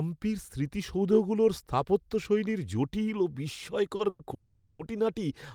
হাম্পির স্মৃতিসৌধগুলোর স্থাপত্যশৈলীর জটিল ও বিস্ময়কর খুঁটিনাটি